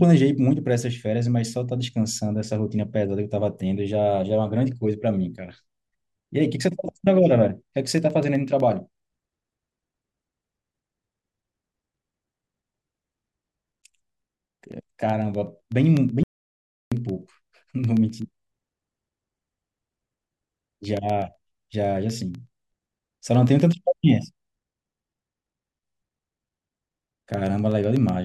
planejei muito para essas férias, mas só tá descansando essa rotina pesada que eu tava tendo já, já é uma grande coisa para mim, cara. E aí, o que que você tá fazendo agora, velho? O que é que você tá fazendo aí no trabalho? Caramba, bem, bem bem pouco. Não vou mentir. Já, já, já sim. Só não tenho tanta experiência. Caramba, legal demais,